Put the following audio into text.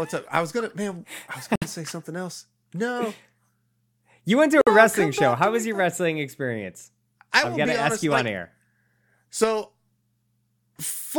what's up. I was gonna, man. I was gonna say something else. No. You went to no, a wrestling show. How was your wrestling experience? I am gonna ask you like, on air. So, full